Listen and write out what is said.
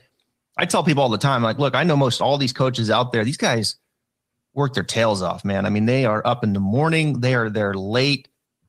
I tell people all the time, like, look, I know most all these coaches out there. These guys work their tails off, man. I mean, they are up in the morning. They are there late.